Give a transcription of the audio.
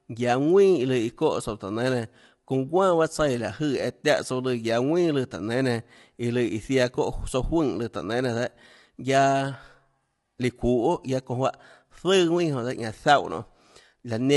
guiaâ ðuinà iã lùã iã çóhã tsouã táhå nénâ nenã çounâ guanà bahâ tsaíã láhå jøè eã tiáhã tsouã lùã guiaå ðuinà lùã táhå nénâ nenã iã lùã iã ziaã çóhã tsouã juønè lùã tùhå nénâ nenã dehâ guiaâ líâ çuuhå guiohà çounã juáhã zøà ðuinà jonã dehâ zaúhã nonê laå nenã